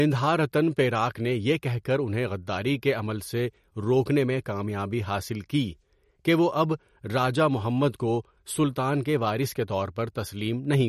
Bendahara Tun Perak نے یہ کہہ کر انہیں غداری کے عمل سے روکنے میں کامیابی حاصل کی کہ وہ اب راجہ محمد کو سلطان کے وارث کے طور پر تسلیم نہیں